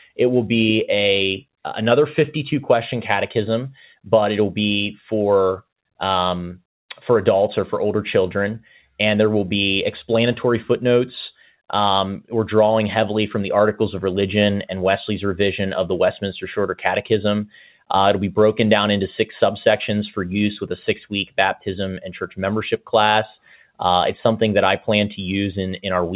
It will be a another 52 question catechism, but it'll be for um, for adults or for older children and there will be explanatory footnotes. Um, we're drawing heavily from the Articles of Religion and Wesley's revision of the Westminster Shorter Catechism. Uh, it'll be broken down into six subsections for use with a six week baptism and church membership class. Uh, it's something that I plan to use in, in our